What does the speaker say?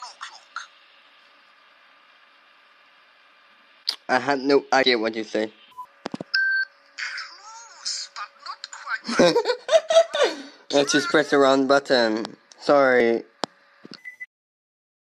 I had no idea what you say. Close, but Let's just press the wrong button. Sorry.